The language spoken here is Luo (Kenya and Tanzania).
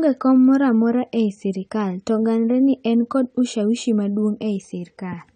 kom moramora ei sirkal to ganre ni en kod ushawishi maduong' ei sirkal.